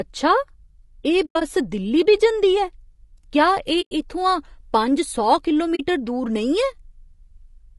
अच्छा! एह् बस दिल्ली बी जंदी ऐ? क्या एह् इत्थुआं पंज सौ किलोमीटर दूर नेईं ऐ?